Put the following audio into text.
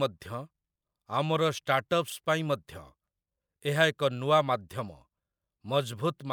ମଧ୍ୟ, ଆମର ଷ୍ଟାର୍ଟଅପ୍‌ସ ପାଇଁ ମଧ୍ୟ, ଏହା ଏକ ନୂଆ ମାଧ୍ୟମ, ମଜଭୁତ